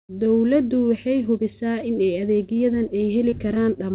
Dawladdu waxay hubisaa in adeegyadan ay heli karaan